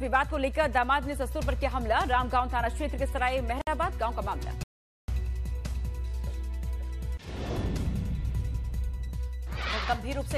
विवाद को लेकर दामाद ने ससुर पर किया हमला रामगांव थाना क्षेत्र के सराय मेहराबाद गांव का मामला गंभीर रूप से